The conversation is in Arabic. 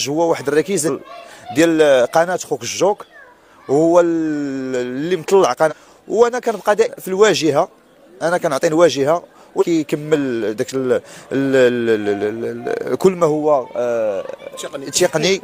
هو واحد الركيزه ديال ديال قناه خوك الجوك هو اللي مطلع قناه وانا كنبقى في الواجهه انا كنعطي الواجهه كيكمل داك كل ما هو تقني تقني